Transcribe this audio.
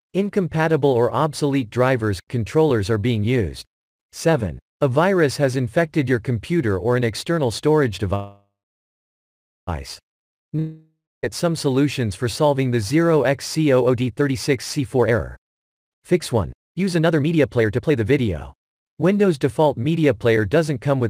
Incompatible or obsolete drivers, controllers are being used. 7. A virus has infected your computer or an external storage device. Now at some solutions for solving the 0xC00D36C4 error. Fix 1. Use another media player to play the video. Windows default media player doesn't come with